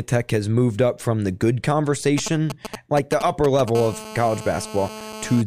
Tech has moved up from the good conversation, like the upper level of college basketball, to